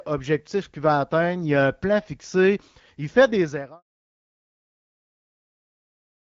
l'objectif qu'il va atteindre, il a un plan fixé, il fait des erreurs, il les admet, il cherche un mot en français,